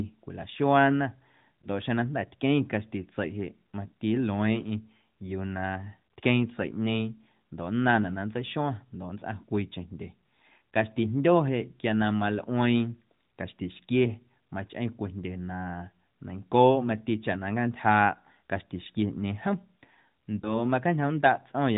cwilaxuaana ndoꞌ xeⁿ na jnda̱ tqueⁿ caxti tseiꞌ jeꞌ mati nlueeⁿꞌeⁿ yuu na tqueeⁿ tseiꞌñeeⁿ ndoꞌ nnaⁿnaꞌ na nntseixuaⁿ ndoꞌ nntsꞌaⁿ cwiicheⁿ jndye, caxtijndyo jeꞌ quia na malꞌueeⁿ caxtixquie mati machꞌeⁿ cwii jndye na neiⁿncooꞌ mati chaꞌ na nncjaantyjaaꞌ caxtixquieꞌñeeⁿ jom macañjoomꞌndaꞌ tsꞌo̱ⁿya